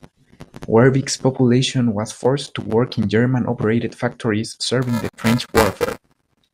Wervik's population was forced to work in German operated factories serving the trench warfare.